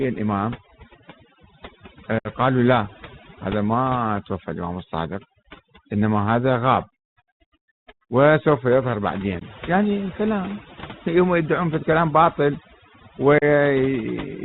الإمام آه، قالوا لا هذا ما توفى الإمام الصادق إنما هذا غاب وسوف يظهر بعدين يعني كلام هم يدعون في الكلام باطل ويعقبوه